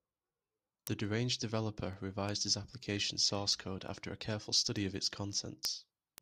The deranged developer revised his application source code after a careful study of its contents.